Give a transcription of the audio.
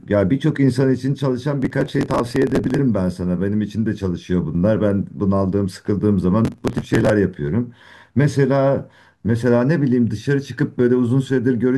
ya birçok insan için çalışan birkaç şey tavsiye edebilirim ben sana. Benim için de çalışıyor bunlar. Ben bunaldığım, sıkıldığım zaman bu tip şeyler yapıyorum. Mesela mesela ne bileyim dışarı çıkıp böyle uzun süredir